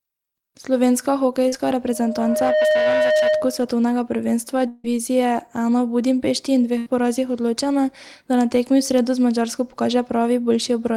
Slovenska hokejska reprezentanca je po slabem začetku svetovnega prvenstva divizije I v Budimpešti in dveh porazih odločena, da na tekmi v sredo z Madžarsko pokaže pravi, boljši obraz.